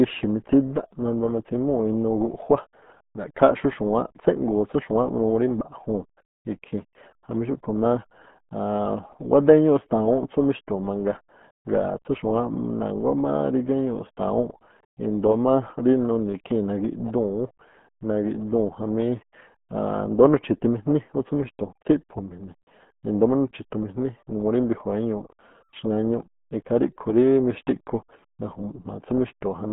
ixi̱ mitsídánꞌ nandoo natsimúu̱ inuu guꞌjuá. Ra̱ꞌkhááꞌ xú xu̱wáánꞌ tséꞌngo̱o̱ tsú xu̱wáánꞌ numuu rí mba̱ꞌjuu̱n ikhii̱n jamí xúꞌkhu̱ má aan wáꞌdá éñúúꞌ stawúún tsú míxtu̱u̱n mangaa, ngaa̱ tsú xu̱wáánꞌ na̱nguá má rígá éñuuꞌ stawúu̱n, i̱ndóó má rí nuni̱ ikhii̱n nagi̱duu̱n ú nagi̱duu̱n jamí aan ndóó nuchi̱thi̱mijní ú tsú míxtu̱u̱n, tsíphu̱mi̱jni̱, i̱ndóó má nuchi̱thumijní numuu rí mbiꞌjua̱ éñuuꞌ xŋáñúu̱ꞌ. Ikhaa ríꞌkhu̱ rí mixtiꞌkhu naju̱mu̱ꞌ jma̱a tsú míxtu̱u̱n jamí